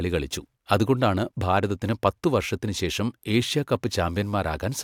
കളി കളിച്ചു, അതുകൊണ്ടാണ് ഭാരതത്തിന് പത്തു വർഷത്തിനുശേഷം എഷ്യാ കപ്പ് ചാമ്പ്യന്മാരാകാൻ